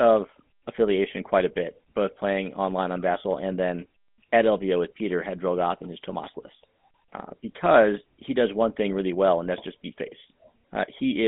of affiliation quite a bit, both playing online on Vassal and then at LVO with Peter had Drelgoth in his Tomas list uh, because he does one thing really well, and that's just beat face. Uh, he